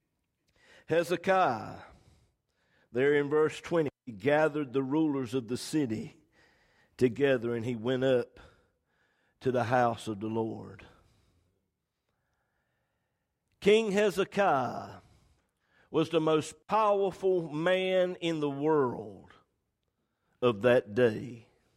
Hezekiah, there in verse 20, gathered the rulers of the city together and he went up to the house of the Lord. King Hezekiah was the most powerful man in the world of that day.